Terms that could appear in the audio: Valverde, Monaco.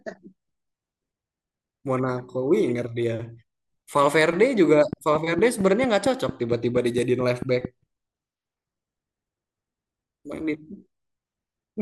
Monaco winger dia. Valverde juga Valverde sebenarnya nggak cocok tiba-tiba dijadiin left back. Main di,